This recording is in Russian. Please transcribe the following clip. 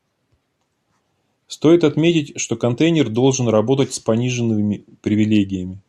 Стоит отметить, что контейнер должен работать с пониженными привилегиями